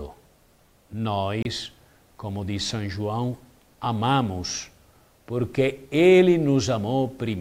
Nós, como diz São João, amamos, porque Ele nos amou